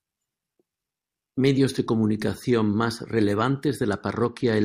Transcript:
Medios de Comunicación Mas Relevantes de la Parroquia El